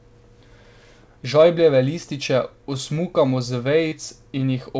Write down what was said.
Žajbljeve lističe osmukamo z vejic in jih